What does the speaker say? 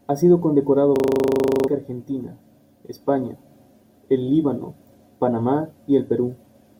Ha sido condecorado Argentina, España, el Líbano, Panamá y el Perú.